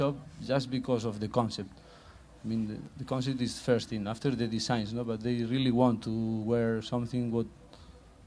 shop just because of the concept I mean, the, the, concept is first in, after the designs, no? But they really want to wear something what